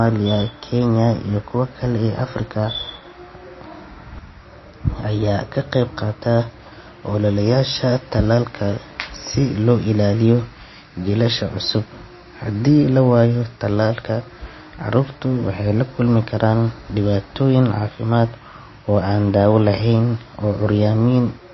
Soomaaliya, Kenya iyo kuwa kale ee Afrika ah ayaa ka qeybqaata ololayaasha talaalka si loo ilaaliyo jiilasha cusub. Haddii la waayo talaalka, carruurtu waxay la kulmi karaan dhibaatooyin caafimaad oo aan daawo lahayn oo curyaamin